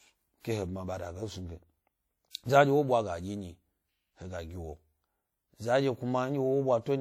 ke he bma wo snu. Aza kala gbaga kuma ke he sma ɓa dage snudu, zanɗye wo ɓwa gaɗyi nyi, hhe ga gi wo. zanɗye kuma wo-wo ɓwata